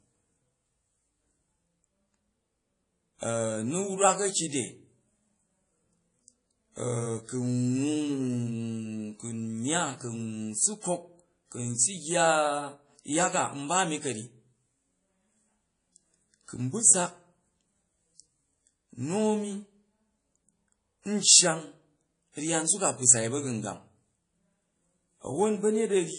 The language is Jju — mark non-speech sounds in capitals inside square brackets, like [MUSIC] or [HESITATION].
[HESITATION] u nu wrak a̱kide [HESITATION] ku [HESITATION] krun yya [HESITATION] ku n su kok, ku a su yya yaka nba mi ka̱ryyi, kun bu sak nu a̱mi n eyang ryya nzuk a ku sai ba̱gungang a̱won ba̱nyet a̱